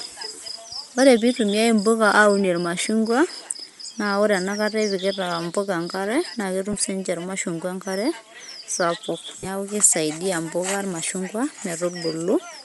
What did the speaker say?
ore pitumiyai impuka aunie ilmashungua, na ore ena kata ipikita impuka enkare ,na ketum sininche ilmashungwa enkare sapuk, niaku kisaidia impuka ilmashugwa ,metubulu